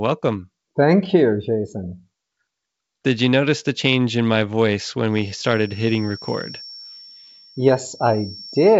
welcome. Thank you, Jason. Did you notice the change in my voice when we started hitting record? Yes, I did.